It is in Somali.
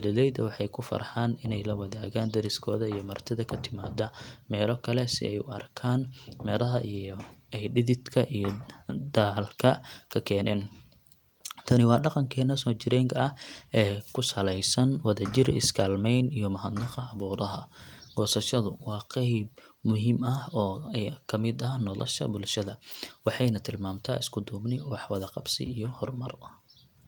Beeraleyda waxay ku farxaan inay la wadaagaan deriskooda iyo martida ka timaada meelo kale si ay u arkaan midhaha ay dhididka iyo daalka ka keeneen. Tani waa dhaqankeena soojireenka ah ee ku saleysan wadajir, is-kaalmeyn, iyo mahadnaqa abuuraha. Goosashadu waa qayb muhiim ah oo ka mid ah nolosha bulshada, waxayna tilmaantaa isku-duubni, wax-wada-qabsi, iyo horumar.